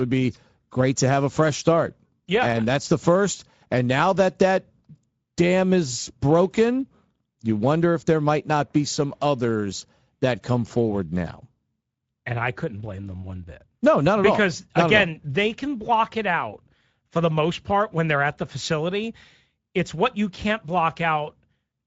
would be great to have a fresh start. Yeah, and that's the first and now that that dam is broken, you wonder if there might not be some others that come forward now. And I couldn't blame them one bit. No, not at because, all. Because again, all. they can block it out for the most part when they're at the facility. It's what you can't block out